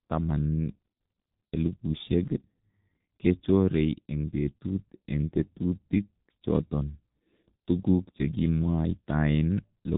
10,000 kechoree en betut en tetuutik choton, tukuk chekimwaytaen